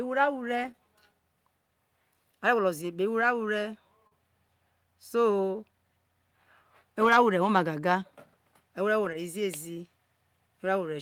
ewurawure are igwolo zi ye kpo awurawure so ewure awure woma gaga ewurawure ro ziezi ewurawure